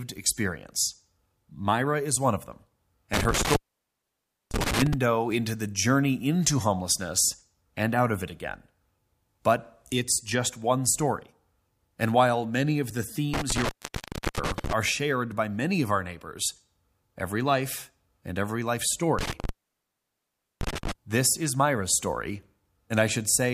experience. Myra is one of them, and window into the journey into homelessness and out of it again. But it's just one story. And while many of the themes are shared by many of our neighbors, every life and every life story This is Myra's story, and I should say